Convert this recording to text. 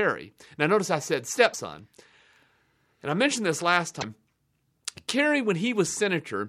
Kerry. Now, notice I said stepson. And I mentioned this last time. Kerry, when he was senator,